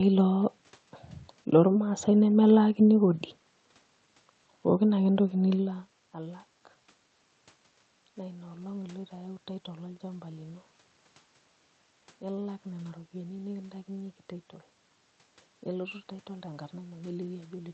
loormaasai nemelaakini kodi pookin ake entoki nilo alak naa ina olong' iloito ayau title olchamba lino nilak nena ropiyiani nikintaikinyieki title nelotu title tenkarna ino neliki ajo olino